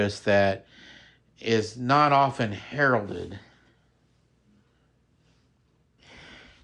that is not often heralded.